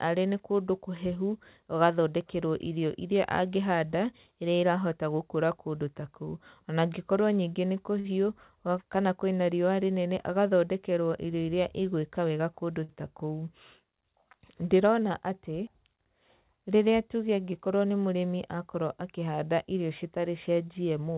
arĩ nĩ kũndũ kũhehu, agathondekerwo irio iria angĩhanda, iria irahota gũkũra kũndũ ta kũu, onangĩkorwo ningĩ nĩ kũhiũ kana kwĩna riũa rĩnene, agathondekerwo irio iria igwĩka wega kũndũ ta kũu. Ndĩrona atĩ, rĩrĩa tuge angĩkorwo nĩ mũrĩmi akorwo akĩhanda irio citarĩ cia GMO,